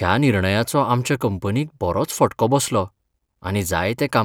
ह्या निर्णयाचो आमच्या कंपनीक बरोच फटको बसलो आनी जायते